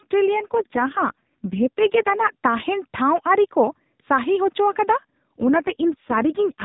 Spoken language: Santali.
ᱚᱥᱴᱨᱮᱞᱤᱭᱟᱱ ᱠᱚ ᱡᱟᱦᱟᱸ ᱵᱷᱮᱯᱮᱜᱮᱫ ᱟᱱᱟᱜ ᱛᱟᱦᱮᱱ ᱴᱷᱟᱶ ᱟᱹᱨᱤ ᱠᱚ ᱥᱟᱹᱨᱤᱦᱚᱪᱚ ᱟᱠᱟᱫᱟ ᱚᱱᱟᱛᱮ ᱤᱧᱫᱚ ᱥᱟᱹᱨᱤᱜᱤᱧ